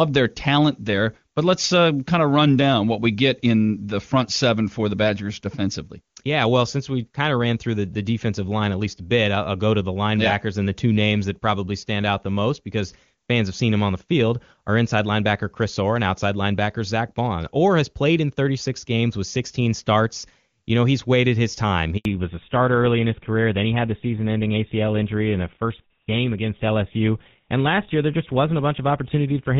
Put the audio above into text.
their talent there. But let's uh, kind of run down what we get in the front seven for the Badgers defensively. Yeah, well, since we kind of ran through the, the defensive line at least a bit, I'll, I'll go to the linebackers yeah. and the two names that probably stand out the most because fans have seen him on the field are inside linebacker Chris Orr and outside linebacker Zack Baun. Orr has played in 36 games with 16 starts. You know, he's waited his time. He was a starter early in his career, then he had the season ending ACL injury in a first game against LSU. And last year, there just wasn't a bunch of opportunity for him